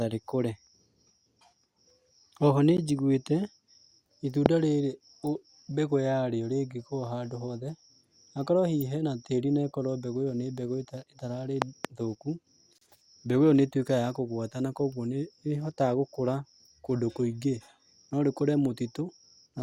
rĩkũre. Oho nĩ njiguĩte, itunda rĩrĩ mbegũ yarĩo rĩngĩkorwo o handũ hothe, hakorwo hihi hena tĩri na mbegũ ĩyo ĩkorwo nĩ mbegũ ĩtararĩ thũku, mbegũ ĩyo nĩ ĩtuĩkaga ya kũgwata na kũguo nĩ ĩhotaga gũkũra kũndũ kũingĩ. No rĩkũre mũtitũ na